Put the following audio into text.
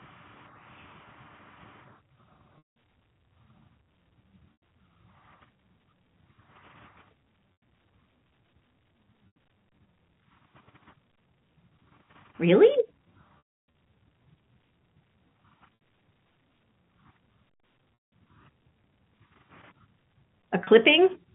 Really? A clipping?